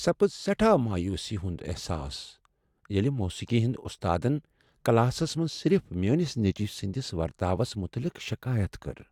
سَپٕژ سیٹھا مایوسی ہنٛد احساس ییٚلہ موسیقی ہٕندۍ استادن کلاسس منز صرف میٲنس نیٚچوۍ سٕنٛدس ورتاوس متعلق شکایت کٔر۔